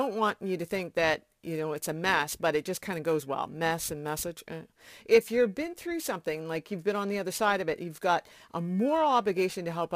want you to think that, you know, it's a mess, but it just kind of goes well mess and message. Uh. If you've been through something, like you've been on the other side of it, you've got a moral obligation to help